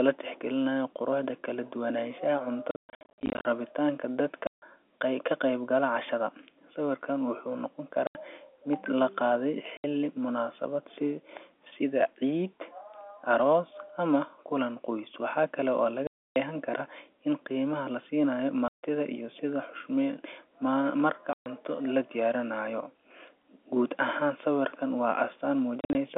la tixgelinayo quruxda, kala duwanaanshaha cuntada iyo rabitaanka dadka ka qaybgalaya cashada. Sawirkan waxa uu noqon karaa mid la qaaday xilli munaasabad ah sida ciid, aroos, ama kulan qoys. Waxa kale oo laga dheehan karaa qiimaha la siinayo martida iyo sida loo xushmeeyo marka cunto la diyaarinayo. Guud ahaan, sawirku waa astaan muujinaysa